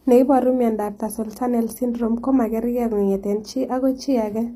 Ne iparu miondop ab Tarsal Tunnel syndrome ko makarkei kong'ete chii akoi chii ake